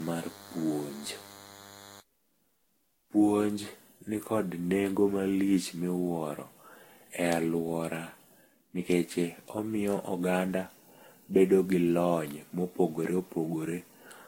mar puonj. Puonj nikod nengo malich miwuoro e alwora, nikech omiyo oganda bedo gi lony mopogore opogore